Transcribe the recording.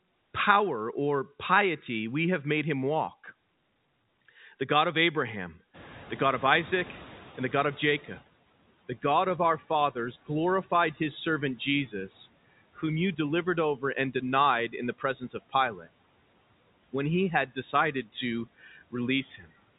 power or piety we have made him walk? The God of Abraham, the God of Isaac, and the God of Jacob, the God of our fathers, glorified his servant Jesus, whom you delivered over and denied in the presence of Pilate when he had decided to release him.